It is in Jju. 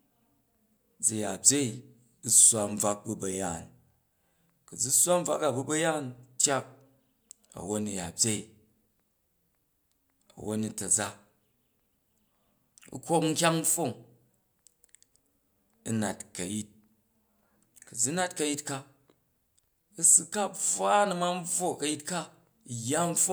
zu ya byyei, u swa nbwak bu ba̱yaan, ku zu sswce nbvak a bu̱ ba̱yaan tyak a̱won u ya byyei non n taza u kok nk yang pfwong u nat ka̱yit, ku zu nat ka̱yit ka rsu ka bvwa na̱man bvwo ka̱yit ka,